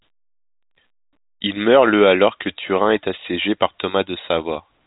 Il meurt le alors que Turin est assiégée par Thomas de Savoie.